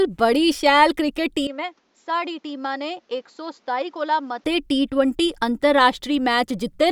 बड़ी शैल cricket team ऐ। साढ़ी टीमा ने इक सौ सताई कोला मते टी ट्वेंटी अंतर राश्ट्री मैच जित्ते